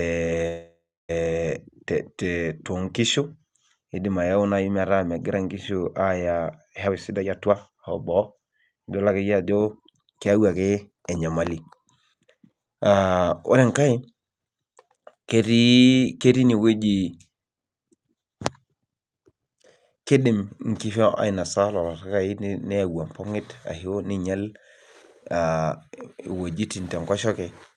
te, too nkishu, idim ayau naaji metaa megira nkishu, aaya meewa esidai atua. boo idol ake ajo keyau enyamali ore enkae. kegii kidim nkishu ainosa lelo takai neingia enkoshok.